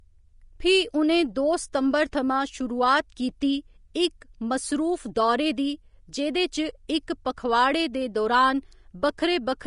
फ्ही उ'नें दो सितंबर थमां शुरुआत कीती इक मसरूफ दौरे दी जेह्‌‌‌दे च इक पखवाड़े दे दुरान बक्खरे बक्खरे